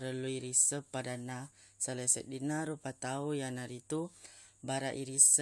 parellu irisseng padanna sala seddinna rupa tau yanaritu baraq irissengngi